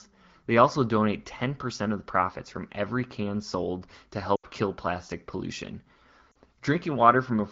They also donate 10% of the profits from every can sold to help kill plastic pollution. Drinking water from a